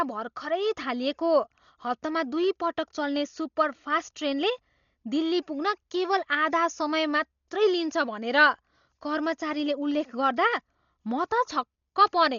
भर्खरै थालिएको हप्तामा दुईपटक चल्ने सुपरफास्ट ट्रेनले दिल्ली पुग्न केवल आधा समय मात्रै लिन्छ भनेर कर्मचारीले उल्लेख गर्दा म त छक्क परेँ।